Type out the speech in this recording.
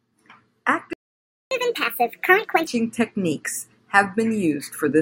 Active and passive current-quenching techniques have been used for this